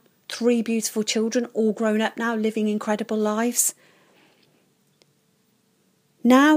three beautiful children, all grown up now, living incredible lives. Now